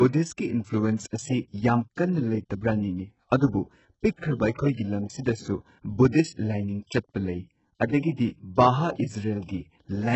ꯕꯨꯙꯤꯁꯠꯀꯤ influence ꯑꯁꯤ ꯌꯥꯝ ꯀꯟꯅ ꯂꯩꯇꯕ꯭ꯔꯥ ꯅꯤꯡꯉꯤ ꯑꯗꯨꯕꯨ ꯄꯤꯛꯈ꯭ꯔꯕ ꯑꯩꯈꯣꯏꯒꯤ ꯂꯝ ꯁꯤꯗꯁꯨ ꯕꯨꯙꯤꯁꯠ ꯂꯥꯏꯅꯤꯡ ꯆꯠꯄ ꯂꯩ ꯑꯗꯒꯤꯗꯤ ꯚꯍꯥ ꯏꯖꯔꯦꯜꯒꯤ